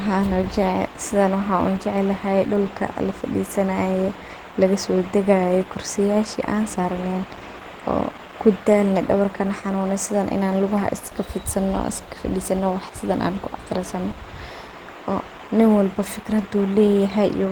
waxan aa ujeclhy sidhan waxa ujeclahay dulka la fadisanaye lagasodagaye kursiyashe an sarneyn oo kudalne dawarka naxanune sidhan inaa luqaha iska fitsano aan iska fadesano waxa sidahan an kuaqarisano oo nin walaba fikradu lay hay iyo